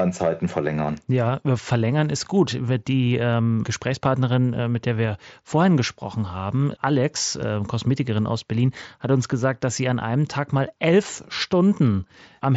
Online-Zeiten verlängern. Ja, verlängern ist gut. Die ähm, Gesprächspartnerin, äh, mit der wir vorhin gesprochen haben, Alex, äh, Kosmetikerin aus Berlin, hat uns gesagt, dass sie an einem Tag mal elf Stunden am